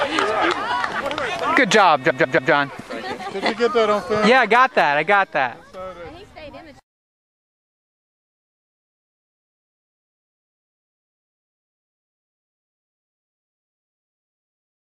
Good job, John. Did you get that on film? Yeah, I got that. I got that.